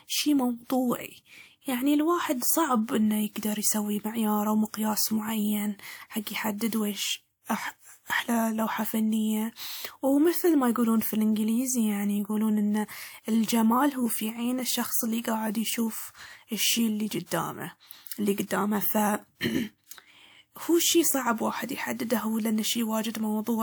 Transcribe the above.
شي موضوعي، يعني الواحد صعب ان يقدر يسوي معيار أو مقياس معين حق يحدد ويش أح- أحلى لوحة فنية. ومثل ما يقولون في الإنجليزي، يعني يقولون ان الجمال هو في عين الشخص اللي قاعد يشوف الشي اللي جدامه- اللي قدامه. فهو شي صعب الواحد يحدده هو لأنه شي واجد موضوعي،